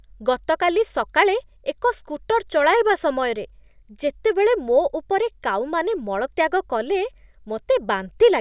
ଗତକାଲି ସକାଳେ ଏକ ସ୍କୁଟର୍ ଚଳାଇବା ସମୟରେ ଯେତେବେଳେ ମୋ ଉପରେ କାଉମାନେ ମଳତ୍ୟାଗ କଲେ, ମୋତେ ବାନ୍ତି